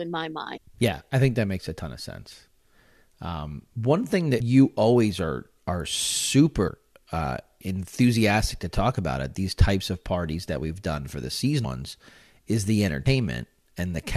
in my mind. Yeah, I think that makes a ton of sense. Um, one thing that you always are are super uh, enthusiastic to talk about at these types of parties that we've done for the seasonal ones is the entertainment and the